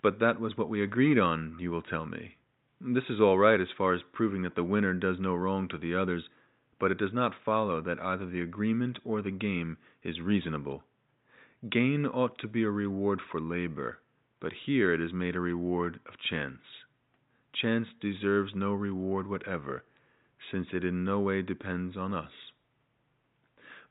But that was what we agreed on, you will tell me. This is all right as far as proving that the winner does no wrong to the others, but it does not follow that either the agreement or the game is reasonable. Gain ought to be a reward for labor, but here it is made a reward of chance. Chance deserves no reward whatever, since it in no way depends on us.